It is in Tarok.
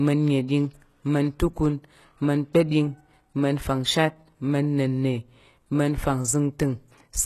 ma̱n neɗing, ama̱n atukun, ama̱n akpa̱ɗing, ama̱n fangshat, man nenne, man fangzingting,